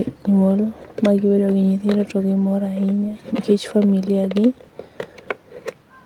nyuol magibedo gi nyithindo to gimor ahinya nikech familia gi